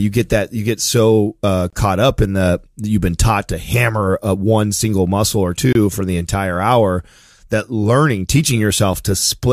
you get that you get so uh, caught up in the you've been taught to hammer a one single muscle or two for the entire hour that learning, teaching yourself to split